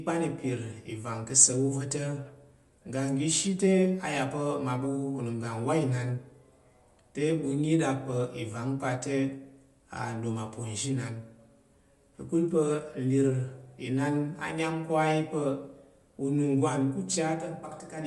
kpan ipir ivang ka̱ sa̱lwu va ta ngang ishi te a ya pa̱ mma ɓu unəm ga nwa Inan te, ɓu nyi rak pa̱ ivang pa te nɗom Inan ka̱kul pa̱ nlir Inan a nyam ko a yi pa̱ ununggwan ku cha te nkpakta̱kat